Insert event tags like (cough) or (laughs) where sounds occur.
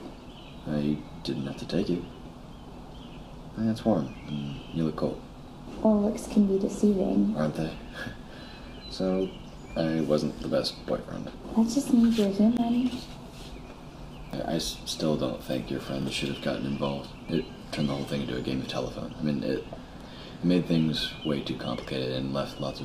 I you didn't have to take it. And it's warm, and you look cold. All looks can be deceiving. Aren't they? (laughs) so, I wasn't the best boyfriend. That just means you're human. I still don't think your friend should have gotten involved. It turned the whole thing into a game of telephone. I mean, it made things way too complicated and left lots